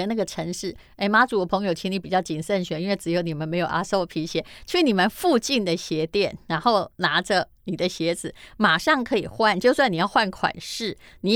那个城市。哎，妈祖的朋友，请你比较谨慎选，因为只有你们没有阿寿皮鞋，去你们附近的鞋店，然后拿着你的鞋子，马上可以换。就算你要换款式，你